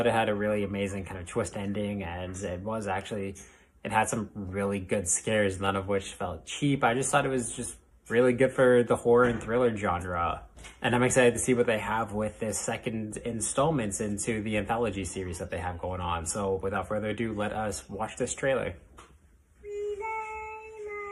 it had a really amazing kind of twist ending, and it was actually, it had some really good scares, none of which felt cheap. I just thought it was just really good for the horror and thriller genre. And I'm excited to see what they have with this second installments into the anthology series that they have going on. So without further ado, let us watch this trailer.